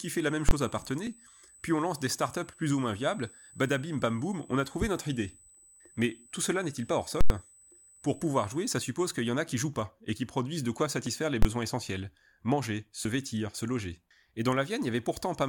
qui fait la même chose à Partenay, puis on lance des startups plus ou moins viables, badabim bam boum, on a trouvé notre idée. Mais tout cela n'est-il pas hors sol Pour pouvoir jouer, ça suppose qu'il y en a qui jouent pas, et qui produisent de quoi satisfaire les besoins essentiels. Manger, se vêtir, se loger. Et dans la Vienne, il y avait pourtant pas